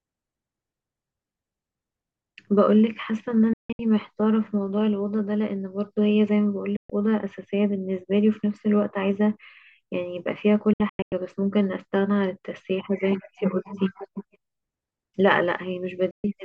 بقول لك حاسه ان انا يعني محتاره في موضوع الاوضه ده لان برضو هي زي ما بقول لك اوضه اساسيه بالنسبه لي وفي نفس الوقت عايزه يعني يبقى فيها كل حاجة بس ممكن استغنى عن التسريحة زي ما انتي قلتي لا لا هي مش بديل ليفينج.